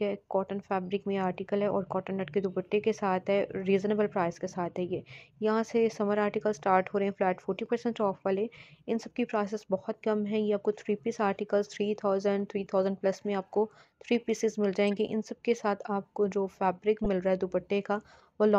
है cotton fabric में article है और कॉटन नट के दुपट्टे के साथ है रीज़नेबल प्राइस के साथ है ये यहाँ से समर आर्टिकल स्टार्ट हो रहे हैं फ्लैट फोर्टी परसेंट ऑफ वाले इन सब की प्राइसेस बहुत कम हैं ये आपको three piece articles three thousand three thousand plus में आपको थ्री पीसेस मिल जाएंगे इन सब के साथ आपको जो फैब्रिक मिल रहा है दुपट्टे का वो लॉन